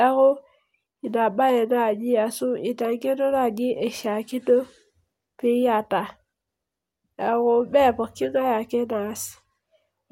Neaku ina bae naaji ashu, ina ngeno naaji ishaakino pee iyata. Neaku mee pooki ngae ake naas